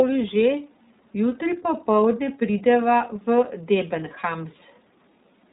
koli že, jutri popoldne prideva v Debenhams.